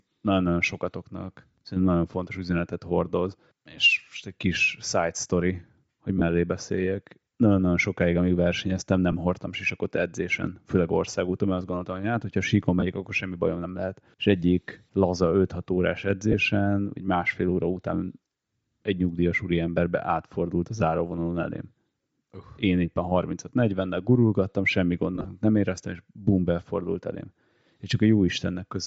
nagyon-nagyon sokatoknak szerintem nagyon fontos üzenetet hordoz és most egy kis side story, hogy mellé beszéljek. Nagyon-nagyon sokáig, amíg versenyeztem, nem hordtam sisakot edzésen, főleg országúton, mert azt gondoltam, hogy hát, hogyha síkon megyek, akkor semmi bajom nem lehet. És egyik laza 5-6 órás edzésen, vagy másfél óra után egy nyugdíjas úriemberbe átfordult a záróvonalon elém. Uh. Én éppen 30 40 nel gurulgattam, semmi gondnak nem éreztem, és bum, befordult elém és csak a jó Istennek